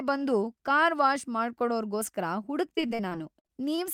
ಬಂದು car wash ಮಾಡ್ಕೊಡೋರ್ಗೋಸ್ಕರ ಹುಡುಕ್ತಿದ್ದೆ ನಾನು, ನೀವ್‌